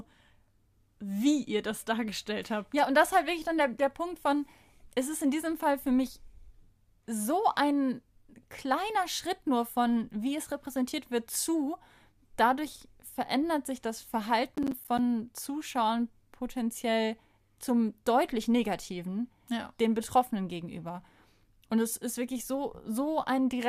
wie ihr das dargestellt habt. Ja, und das ist halt wirklich dann der, der Punkt von, es ist in diesem Fall für mich so ein kleiner Schritt nur von, wie es repräsentiert wird, zu, dadurch verändert sich das Verhalten von Zuschauern potenziell zum deutlich Negativen ja. den Betroffenen gegenüber. Und es ist wirklich so, so ein